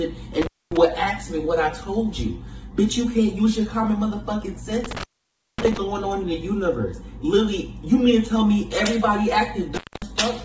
and will ask me what I told you. Bitch, you can't use your common motherfucking sense. going on in the universe. Lily, you mean to tell me everybody acting as fuck?